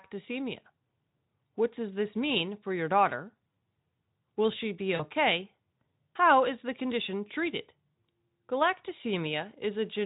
galactosemia. What does this mean for your daughter? Will she be okay? How is the condition treated? Galactosemia is a